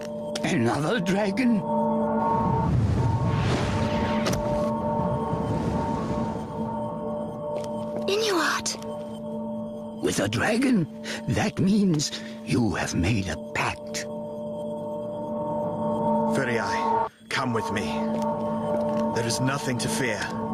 Another dragon? Inuart! With a dragon? That means you have made a pact. Furiae, come with me. There is nothing to fear.